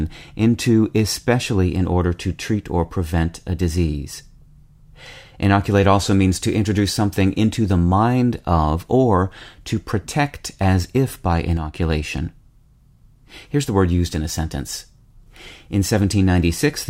into, especially in order to treat or prevent a disease. Inoculate also means to introduce something into the mind of, or to protect as if by inoculation. Here's the word used in a sentence. In 1796,